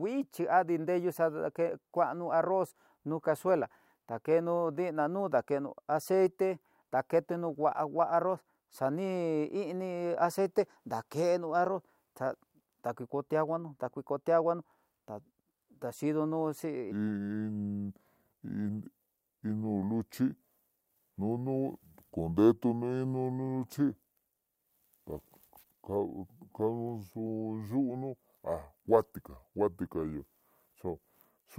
xudixhi adi nreyo kuano arroz no casuela dakeno nina nu dakenó acite dakeno mgua mgua arroz xani ini aceite, dakeno arroz xa nduku kutianguanó daki kutinguano da daxhinono iin nó luxhí no no kondetono inó luxhiakeno yuno ha kuatika kuatika